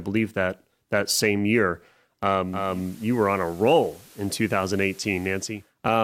believe that that same year. Um, you were on a roll in 2018, Nancy. Um,